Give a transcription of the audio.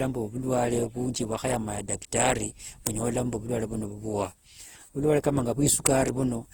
mbu vulwale vunji vwakhaya madaktari nonyola mbu vulwale vuno vuwa. Vulwale kama vwa isukari vuno,